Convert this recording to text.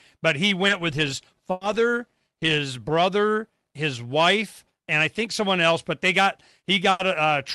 But he went with his father, his brother, his wife, and I think someone else. But they got he got uh,